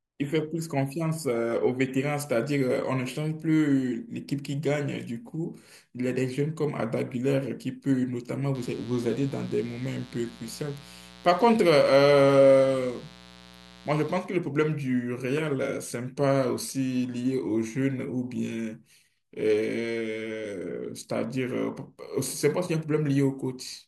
il fait plus confiance euh, aux vétérans, c'est-à-dire euh, on ne change plus l'équipe qui gagne. Du coup, il y a des jeunes comme Ada Güler qui peut notamment vous, a- vous aider dans des moments un peu cruciaux. Par contre, euh, moi je pense que le problème du Real, euh, c'est pas aussi lié aux jeunes ou bien Euh, c'est-à-dire, euh, c'est pas qu'il y a un problème lié au coach,